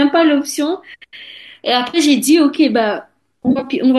même pas l'option. Et après, j'ai dit, OK, bah, on va, pi- on va